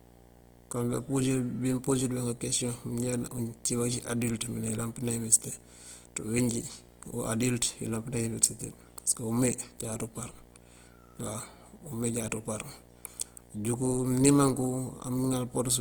kon bí mëmposir bí kakesiyon amëncí bakëcí adilëţ këyëlan pëneej iniverësite ţí uwínjí adilëţ këniran pëneej iniverësite. Pasëk umee jáaţa upar waw, umee jáaţa upar, këjúku. Mënimanku amëŋal pëwatës